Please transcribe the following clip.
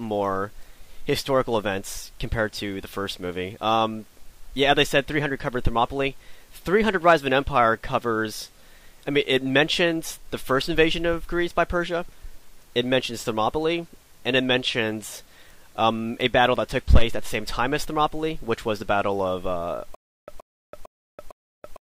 more historical events compared to the first movie. Um, yeah, they said 300 covered Thermopylae. 300 Rise of an Empire covers. I mean, it mentions the first invasion of Greece by Persia, it mentions Thermopylae, and it mentions um, a battle that took place at the same time as Thermopylae, which was the Battle of uh, goes